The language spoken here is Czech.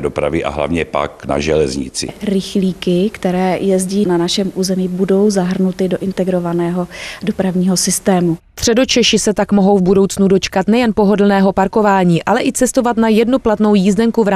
dopravy a hlavně pak na železnici. Rychlíky, které jezdí na našem území, budou zahrnuty do integrovaného dopravního systému. Středočeši se tak mohou v budoucnu dočkat nejen pohodlného parkování, ale i cestovat na jednoplatnou jízdenku v